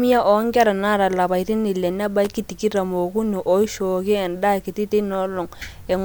oonkera naata ilapaitin ile nebaiki tikitam ookuni ooishooki endaa kiti teina olong